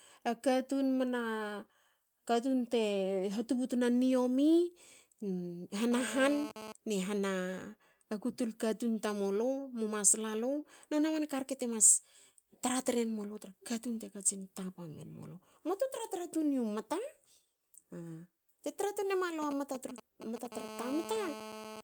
A katun mna. katun te ha tubutna niomi i hanahan. i hana gutul katun tamulu. mu masla lu. nona man karke te mas tra tren mulu tra katun te katsin tapa menmulu. muatu tra tun yu mata. Te tra tun memelu mata tra tamta.